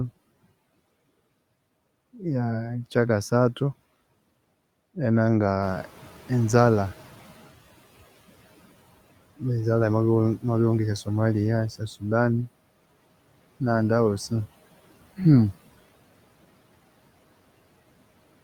yeah. Ekyakasathu enanga enzalha mwenzalha mwabihu omwabihughu nge syasomalia, esya sudan nahandi ahosi